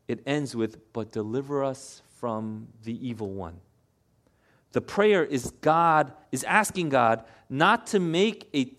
It ends with, but deliver us from the evil one. The prayer is God is asking God not to make a